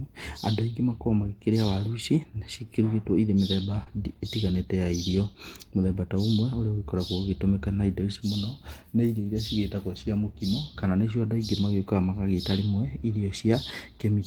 andũ aingĩ magĩkoragwo makĩrĩa waru ici cikĩrugĩtwo ikĩrĩ mĩthemba ĩtiganĩte ya irio. Mũthemba ũmwe ũrĩa ũgĩkoragwo ũgĩtũmĩka na indo ici mũno nĩ irio iria cigĩtagwo cia mũkimo, kana nĩcio andũ aingĩ magĩũkaga magagĩta rĩmwe irio cia kĩmitũ